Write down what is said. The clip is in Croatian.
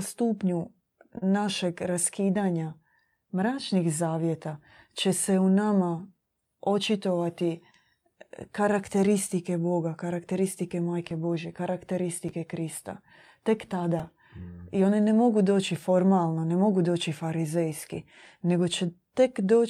postupnju našeg raskidanja mračnih zavjeta će se u nama očitovati e, karakteristike Boga, karakteristike Majke Bože, karakteristike Krista. Tek tada. Mm. I one ne mogu doći formalno, ne mogu doći farizejski, nego će tek doći